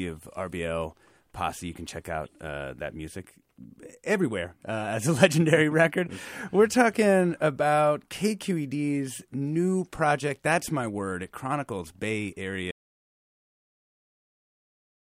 of RBL Posse. You can check out uh, that music everywhere uh, as a legendary record. We're talking about KQED's new project. That's my word. It chronicles Bay Area got